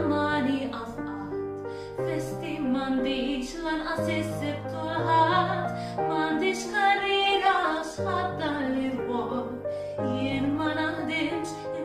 mani qafqat Festi m'għandix lanqas issib kulħadd m'għandix karriera sħatta l-irwol. Jien ma naħdimx